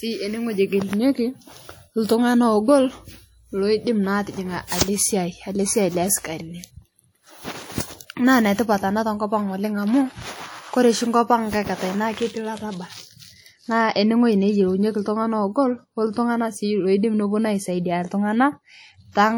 sii eng'elumyeki tung'ana ong'olo loidem naa atijing'i alee siyai alee siyai leesikarin, naa netipat anaa oleng amuu kore shii nkopang' nkaikataa naa ketii laraabal naa eneng'oji naa eyelounyeki tung'ana ogol otung'ana sii oodim noponu aisadia tung'ana